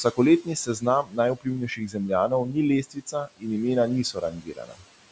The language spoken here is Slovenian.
Vsakoletni seznam najvplivnejših Zemljanov ni lestvica in imena niso rangirana.